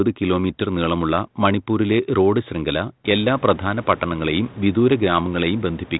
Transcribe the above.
Kilometre നീളമുള്ള മണിപ്പൂരിലെ road ശൃംഖല എല്ലാ പ്രധാന പട്ടണങ്ങളെയും വിദൂര ഗ്രാമങ്ങളെയും ബന്ധിപ്പിക്കുന്നു.